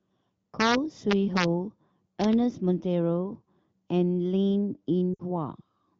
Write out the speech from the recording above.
Khoo Sui Hoe Ernest Monteiro and Linn In Hua